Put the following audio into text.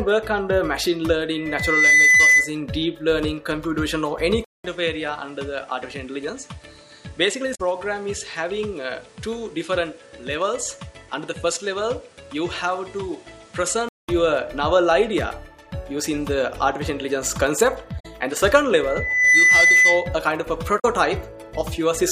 work under machine learning, natural language processing, deep learning, computer vision or any kind of area under the artificial intelligence. Basically program is having uh, two different levels. Under the first level, you have to present your novel idea using the artificial intelligence concept. And the second level, you have to show a kind of a prototype of your